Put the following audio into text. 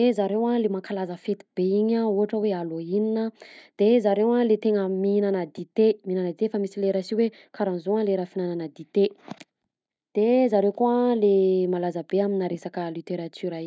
zareo a le mankalaza fety be iny a ohatra hoe halloween a de zareo a le tena mihignana dite ,mihignana dite efa misy lera si hoe karaha zao lera fihinanana dite de zareo koa le malaza be amina resaka literatiora